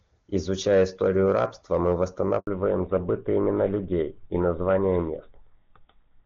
Изучая историю рабства, мы восстанавливаем забытые имена людей и названия мест.